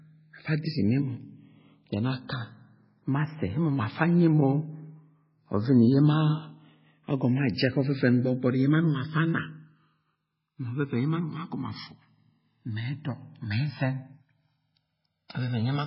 afa adiri ma emo dẹn Aka ma Ase emi ma afa anyi emo ọvini yẹ emo agọmo ajẹgẹ ọvẹvẹn gbọgbọri yẹ emo anung afa ana, ma, ọvẹn yẹ emo anung agomo afu ma ẹdök ma ẹzẹn ovẹvẹn yẹ emo